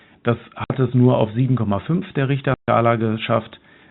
Das hat es nur auf 7,5 der Richterskala geschafft,